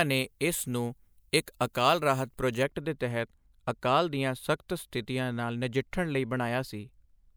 ਨੇ ਇਸ ਨੂੰ ਇੱਕ ਅਕਾਲ ਰਾਹਤ ਪ੍ਰੋਜੈਕਟ ਦੇ ਤਹਿਤ ਅਕਾਲ ਦੀਆਂ ਸਖ਼ਤ ਸਥਿਤੀਆਂ ਨਾਲ ਨਜਿੱਠਣ ਲਈ ਬਣਾਇਆ ਸੀ।